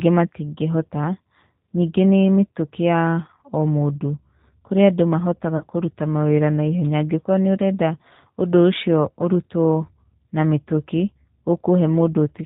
matingῖhota, ningῖ nῖ mῖtῦkῖ ya o mῦndῦ, kurῖ andῦ mahotaga kῦruta mawῖra na ihenya, angῖkorwo nῖ ῦrenda ῦndῦ ῦcio ῦrutwo na mῖtukῖ ῦkῦhe mῦndῦ